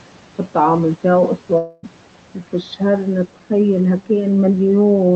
الطعام بتاعه إسبوعيا و في الشهر نتخيل هاكايا مليون